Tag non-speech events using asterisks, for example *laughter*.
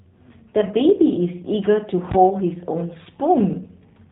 *noise* the baby is eager to hold his own spoon